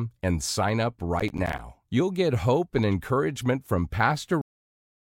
and sign up right now. You'll get hope and encouragement from Pastor